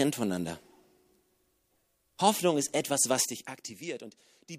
voneinander. Hoffnung ist etwas, was dich aktiviert. Und die